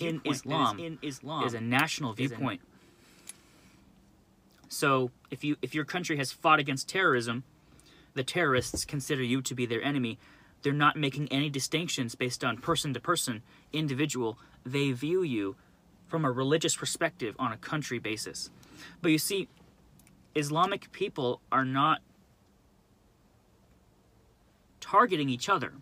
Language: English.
viewpoint that is in Islam, is a national viewpoint. So if you if your country has fought against terrorism, the terrorists consider you to be their enemy. They're not making any distinctions based on person to person, individual. They view you from a religious perspective on a country basis. But you see, Islamic people are not targeting each other